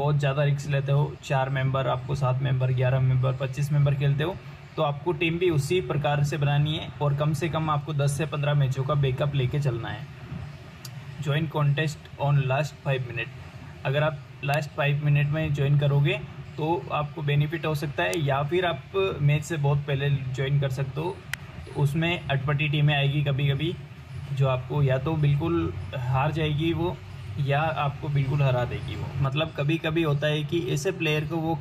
बहुत ज़्यादा रिक्स लेते हो चार मेंबर आपको सात मेंबर ग्यारह मेंबर पच्चीस मेंबर खेलते हो तो आपको टीम भी उसी प्रकार से बनानी है और कम से कम आपको दस से पंद्रह मैचों का बेकअप लेके चलना है join contest on last five minute अगर आप लास्ट फाइव मिनट में ज्वाइन करोगे तो आपको बेनिफिट हो सकता है या फिर आप मैच से बहुत पहले ज्वाइन कर सकते हो तो उसमें अटपटी टीमें आएगी कभी कभी जो आपको या तो बिल्कुल हार जाएगी वो या आपको बिल्कुल हरा देगी वो मतलब कभी कभी होता है कि ऐसे प्लेयर को वो